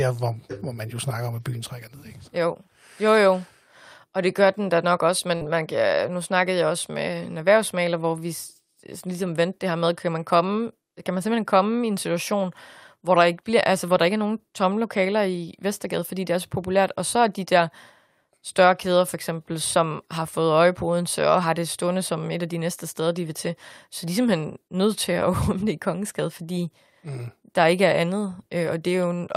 der, hvor, hvor man jo snakker om, at byen trækker ned. Ikke? Jo, jo, jo. Og det gør den da nok også, men man kan, nu snakkede jeg også med en erhvervsmaler, hvor vi ligesom vendte det her med, kan man, komme, kan man simpelthen komme i en situation, hvor der ikke, bliver, altså, hvor der ikke er nogen tomme lokaler i Vestergade, fordi det er så populært, og så er de der større kæder, for eksempel, som har fået øje på Odense og har det stående som et af de næste steder, de vil til. Så de er simpelthen nødt til at åbne i Kongensgade, fordi mm. der ikke er andet. Øh, og det er jo